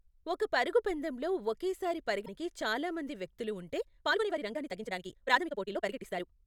ఒక పరుగు పందెంలో ఒకేసారి పరుగెత్తడానికి చాలా మంది వ్యక్తులు ఉంటే, పాల్గొనేవారి రంగాన్ని తగ్గించడానికి ప్రాధమిక పోటీల్లో పరుగెట్టిస్తారు .